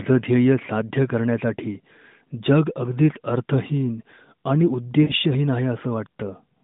माझं ध्येय साध्य करण्यासाठी जग अगदीच अर्थहीन आणि उद्देश्यहीन आहे असं वाटतं.